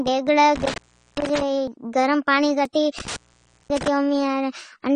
آوین گرم پاڑین کرتئ